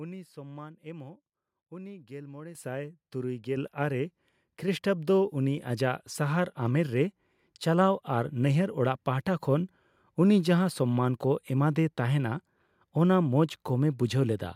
ᱩᱱᱤ ᱥᱚᱢᱢᱟᱱ ᱮᱢᱚᱜ ᱩᱱᱤ ᱜᱮᱞᱢᱚᱲᱮ ᱥᱟᱭ ᱛᱩᱨᱩᱭᱜᱮᱞ ᱟᱨᱮ ᱠᱷᱨᱤᱥᱴᱟᱵᱫᱚ ᱩᱱᱤ ᱟᱡᱟᱜ ᱥᱟᱦᱟᱨ ᱟᱢᱮᱨ ᱨᱮ ᱪᱟᱞᱟᱣ ᱟᱨ ᱱᱟᱹᱭᱦᱟᱹᱨ ᱚᱲᱟᱜ ᱯᱟᱦᱴᱟ ᱠᱷᱚᱱ ᱩᱱᱤ ᱡᱟᱦᱟ ᱥᱚᱢᱢᱟᱱᱠᱚ ᱮᱢᱟ ᱫᱮ ᱛᱟᱦᱮᱸᱱᱟ, ᱚᱱᱟ ᱢᱚᱸᱡ ᱠᱚᱢᱮ ᱵᱩᱡᱷᱟᱹᱣ ᱞᱮᱫᱟ᱾